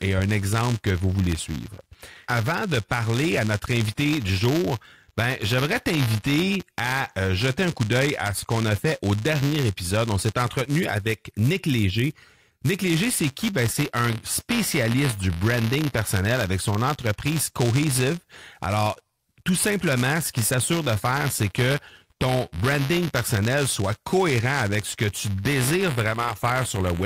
et un exemple que vous voulez suivre. Avant de parler à notre invité du jour, ben, j'aimerais t'inviter à euh, jeter un coup d'œil à ce qu'on a fait au dernier épisode. On s'est entretenu avec Nick Léger, Nick Léger, c'est qui? Ben, c'est un spécialiste du branding personnel avec son entreprise Cohesive. Alors, tout simplement, ce qu'il s'assure de faire, c'est que ton branding personnel soit cohérent avec ce que tu désires vraiment faire sur le